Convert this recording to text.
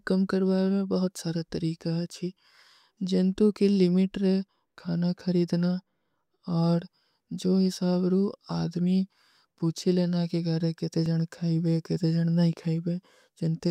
କମ କରଵାଈ ମେଂ ବହୁତ ସାରା ତରୀକା ହୈ ଜିନ୍ଟୂ କୀ ଲିମିଟ ରେ ଖାନା ଖରୀଦନା ଔର ଜୋ ଇସାଵରୂ ଆଦମୀ ପୂଛୀ ଲେନା କୀ ଗାରେ କେଟେ ଜନ ଖାଈବେ କେଟେ ଜନ ନହୀଂ ଖାଈବେ ଜନତେ